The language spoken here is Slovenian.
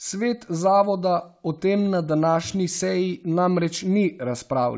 Svet zavoda o tem na današnji seji namreč ni razpravljal.